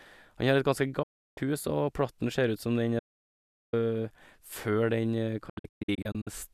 Han har et ganske hus og platten ser ut som den før den kalde krigen